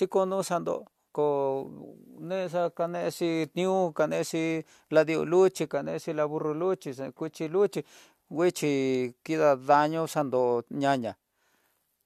xhikonio xandó ko kanexhi nió kanexhi la dió luxhi kanexhí la burro luxhi, la kuxhió luxhí nguixhi kida daño xandó ñaña,